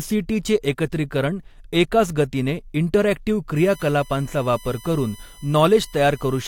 ICT चे एकत्रीकरण एकाच गतीने इंटरऍक्टिव्ह क्रियाकलापांचा वापर करून नॉलेज तयार करू